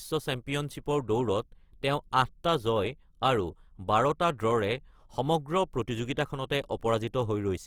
বিশ্ব চেম্পিয়নশ্বিপৰ দৌৰত তেওঁ ৮টা জয় আৰু ১২টা ড্ৰৰে সমগ্ৰ প্ৰতিযোগিতাখনতে অপৰাজিত হৈ